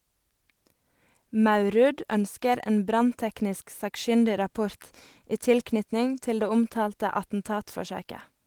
Maurud ønsker en brannteknisk sakkyndigrapport i tilknytning til det omtalte attentatforsøket.